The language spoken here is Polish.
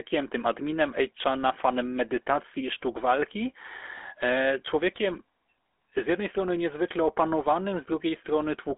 tym adminem 8 fanem medytacji i sztuk walki. Człowiekiem z jednej strony niezwykle opanowanym, z drugiej strony